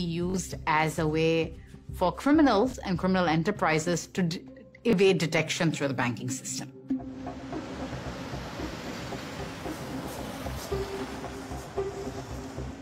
used as a way for criminals and criminal enterprises to evade detection through the banking system.